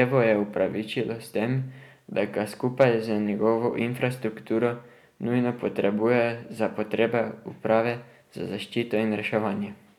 je upravičilo s tem, da ga skupaj z njegovo infrastrukturo nujno potrebuje za potrebe uprave za zaščito in reševanje.